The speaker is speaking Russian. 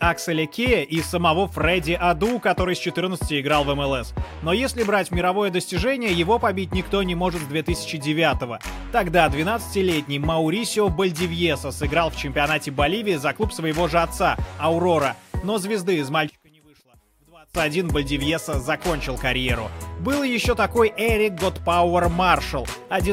Акселя Кея, и самого Фредди Аду, который с 14 играл в МЛС. Но если брать мировое достижение, его побить никто не может с 2009 -го. Тогда 12-летний Маурисио Бальдивьеса сыграл в чемпионате Боливии за клуб своего же отца, Аурора, но звезды из мальчика не вышло. В 21 Бальдивьеса закончил карьеру. Был еще такой Эрик Готпауэр Маршалл,